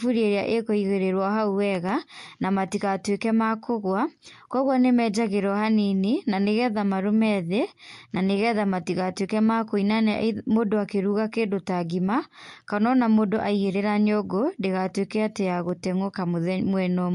thaburia ĩrĩa ĩkũigĩrĩrwo hau wega, na matigatuĩke makũgũa, koguo nĩmenjagĩrwo hanini, na nĩgetha marũme thĩ, na nĩgetha matigatuĩke ma kũinana mũndũ akĩruga kĩndũ ta ngima, kanona mũndũ aigĩrĩra nyũngũ, ndĩgatuĩke ya gũteng'ũka mũthe mwena